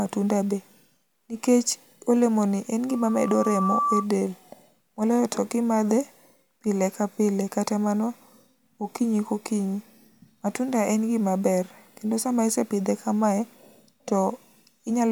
matunda be nikech olemoni en gima medo remo e del, moloyo to kimadhe pile ka pile kata mana okinyi kokinyi. Matunda en gimaber kendo sama asepidhe kamae, to inyalo